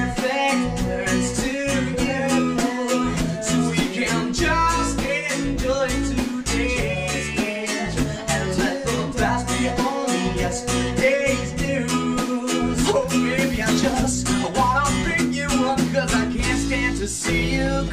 just wanna pick you up Cause I can't stand to see you